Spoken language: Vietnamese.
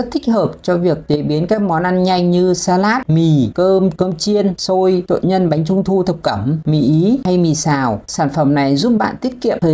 thích hợp cho việc chế biến các món ăn nhanh như salad, mì, cơm, cơm chiên, xôi, trộn nhân bánh trung thu thập cẩm, mì ý hay mì xào. Sản phẩm này giúp bạn tiết kiệm thời